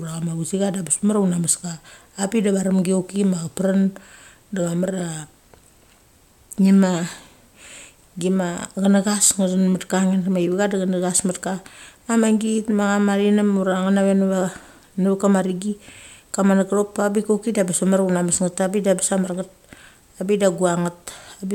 ura chama vusicha da bes mamar auna mes ka. Apik da varemgi choki ma pren da mer a ngema gima chenechas ngethen met ka ngia drem ia ka da chenechas metka. Ama git ma chama chinem ura nget nave neva kama rigi. Kama nikthop pa bik choki da abes mamar auna mes nget abik da bes amamar nget abik da guang nget. Abik